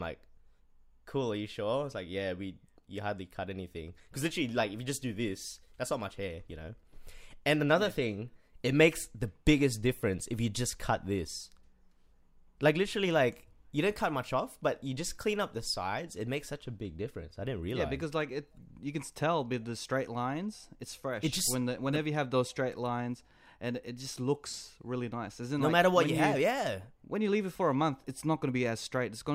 like, "Cool, are you sure?" It's like, "Yeah, we you hardly cut anything because literally, like, if you just do this, that's not much hair, you know." And another yeah. thing, it makes the biggest difference if you just cut this. Like literally, like you don't cut much off, but you just clean up the sides. It makes such a big difference. I didn't realize. Yeah, because like it, you can tell with the straight lines, it's fresh. It just, when the, whenever you have those straight lines, and it just looks really nice. Isn't no like, matter what you, you, have, yeah. When you leave it for a month, it's not going to be as straight. It's going